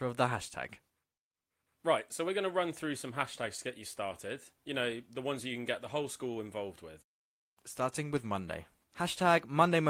of the hashtag. Right, so we're going to run through some hashtags to get you started. You know, the ones you can get the whole school involved with. Starting with Monday. Hashtag Monday